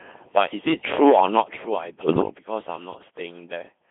but is it true or not true I don't know because I'm not staying there